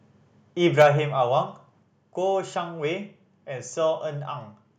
Ibrahim Awang Kouo Shang Wei and Saw Ean Ang